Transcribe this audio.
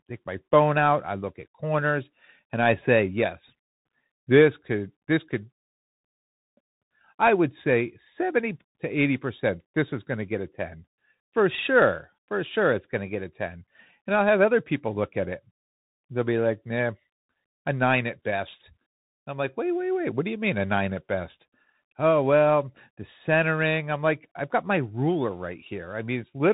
take my phone out. I look at corners and I say, yes, this could, this could, I would say 70 to 80%, this is going to get a 10. For sure. For sure, it's going to get a 10. And I'll have other people look at it. They'll be like, nah, a nine at best. I'm like, wait, wait, wait. What do you mean a nine at best? Oh, well, the centering. I'm like, I've got my ruler right here. I mean, it's